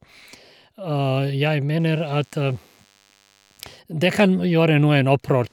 Jeg mener at det kan gjøre noen opprørt.